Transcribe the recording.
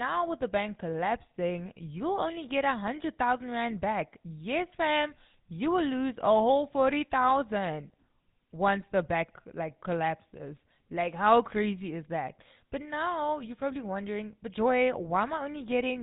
now with the bank collapsing, you'll only get 100,000 rand back. Yes, fam, you will lose a whole 40,000 once the back like collapses. Like how crazy is that? But now you're probably wondering, but Joy, why am I only getting